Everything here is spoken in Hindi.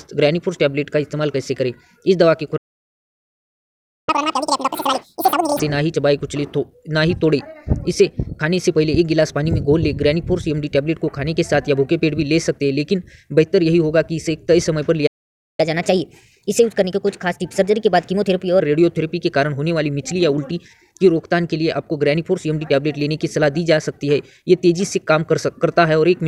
दस्त ग्रैनीफोर्स टैबलेट का इस्तेमाल कैसे करें इस दवा की खुराक और अनुमाप की अवधि के लिए अपने डॉक्टर से सलाह ली इसे साबुत निकले इसे ना ही चबाए कुचले तो ना ही तोड़े इसे खाने से पहले एक गिलास पानी में घोल ले ग्रैनीफोर्स एम टैबलेट को खाने के साथ या भूखे पेट भी ले सकते हैं लेकिन बेहतर यही होगा कि इसे तय समय पर लिया जाना चाहिए इसे यूज करने के कुछ खास टिप सर्जरी के बाद कीमोथेरेपी और रेडियोथेरेपी के कारण होने वाली मिचली या उल्टी की रोकथाम के लिए आपको ग्रैनीफोर्स सी टैबलेट लेने की सलाह दी जा सकती है ये तेज़ी से काम कर सक करता है और एक